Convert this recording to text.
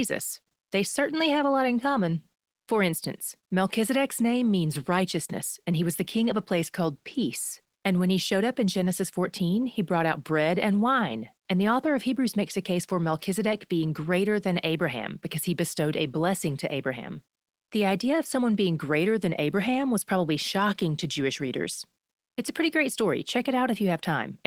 Jesus they certainly have a lot in common. For instance, Melchizedek's name means righteousness, and he was the king of a place called Peace. And when he showed up in Genesis 14, he brought out bread and wine. And the author of Hebrews makes a case for Melchizedek being greater than Abraham because he bestowed a blessing to Abraham. The idea of someone being greater than Abraham was probably shocking to Jewish readers. It's a pretty great story. Check it out if you have time.